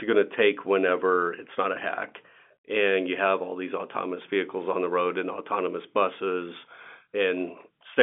it going to take whenever it's not a hack and you have all these autonomous vehicles on the road and autonomous buses and stay